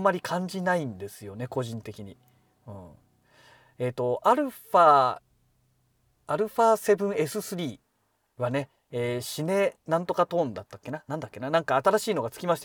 まり感じないんですよね、個人的に。うん。えっ、ー、と、アルファ、アルファ 7S3 はね、えー、シネなんとかトーンだったっけななんだっけななんか新しいのがつきました